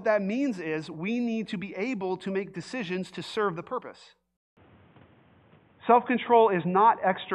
that means is we need to be able to make decisions to serve the purpose. Self control is not extra